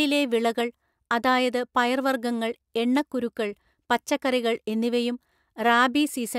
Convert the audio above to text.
വിളകൾ, അതായത് പയർവർഗ്ഗങ്ങൾ, എണ്ണക്കുരുക്കൾ, പച്ചക്കറികൾ എന്നിവയും റാബി സീസണിൽ